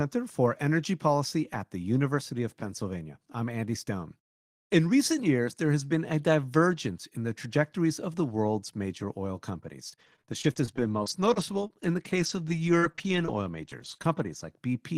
Center for Energy Policy at the University of Pennsylvania. I'm Andy Stone. In recent years, there has been a divergence in the trajectories of the world's major oil companies. The shift has been most noticeable in the case of the European oil majors, companies like BP